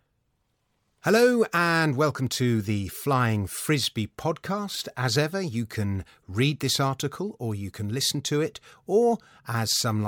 Hello and welcome to the Flying Frisby podcast. As ever, you can read this article or you can listen to it, or as some